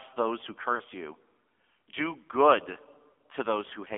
those who curse you, do good to those who hate